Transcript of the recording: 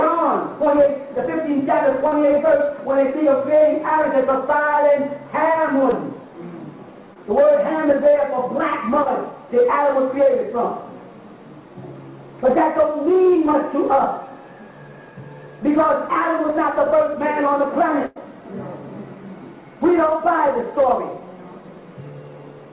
Quran, 28, the 15th chapter, 28 verse, when they see a being Arabs as a violent ham one. The word ham is there for black mud that Adam was created from. But that don't mean much to us. Because Adam was not the first man on the planet. We don't buy the story.